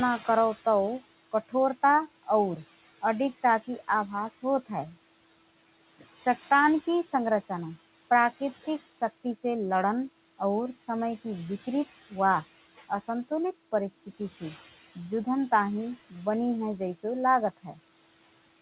करओ तओ कठोरता और अडिगताकी आभाष होतहए । चट्टानकी संरचना प्राकृतिक शक्तिसे लडन और समयकी विकृति वा असन्तुलित परिस्थितिसे जुधन ताहिँ बनिहएँ जैसो लागत हए ।